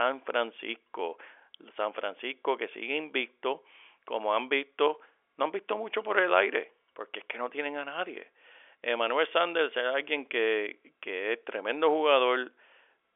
San Francisco. San Francisco, que sigue invicto, como han visto, no han visto mucho por el aire, porque es que no tienen a nadie. Emanuel Sanders es alguien que, que es tremendo jugador.